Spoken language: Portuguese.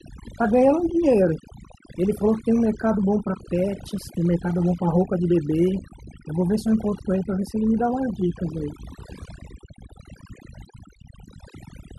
Tá ganhando um dinheiro. Ele falou que tem um mercado bom para pets, tem mercado bom para roupa de bebê. Eu vou ver se eu encontro com ele para ver se ele me dá umas dicas aí.